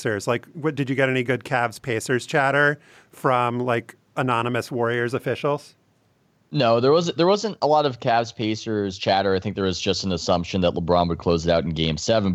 Pacers. Like, what, did you get any good Cavs Pacers chatter from like anonymous Warriors officials? No, there was there wasn't a lot of Cavs Pacers chatter. I think there was just an assumption that LeBron would close it out in Game Seven,